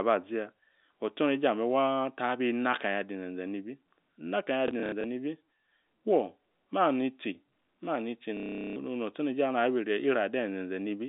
ya. Otsoneje waa ta in akanya adi inzenze nibi fuo mani tsi mani tsi no otso neje ani abi ade ize̱nze nibi